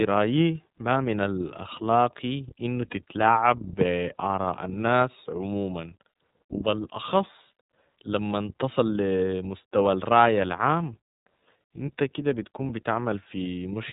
رأيي ما من الأخلاقي أنو تتلاعب بآراء الناس عموماً و بالأخص لمن تصل لي مستوى الرأي العام، أنت كده بتكون بتعمل في مشكلة